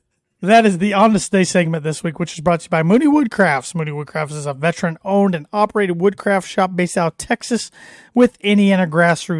that is the On This Day segment this week, which is brought to you by Mooney Woodcrafts. Mooney Woodcrafts is a veteran owned and operated woodcraft shop based out of Texas with Indiana grassroots.